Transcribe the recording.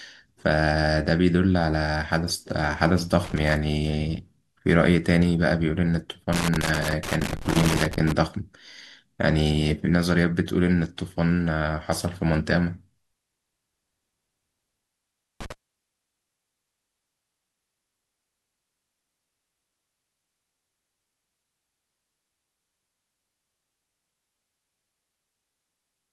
فده بيدل على حدث حدث ضخم يعني في رأي تاني بقى بيقول إن الطوفان آه، كان إقليمي لكن ضخم يعني في نظريات بتقول إن الطوفان آه، حصل في مونتانا